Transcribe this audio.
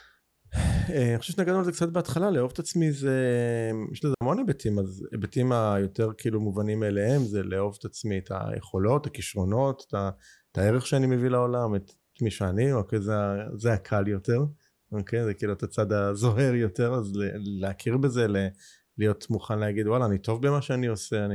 אה, אני חושב שנגענו על זה קצת בהתחלה לאהוב את עצמי זה יש לזה המון היבטים אז היבטים היותר כאילו מובנים אליהם זה לאהוב את עצמי את היכולות הכישרונות את, ה, את הערך שאני מביא לעולם את, את מי שאני אוקיי זה, זה הקל יותר אוקיי זה כאילו את הצד הזוהר יותר אז להכיר בזה להיות מוכן להגיד וואלה אני טוב במה שאני עושה אני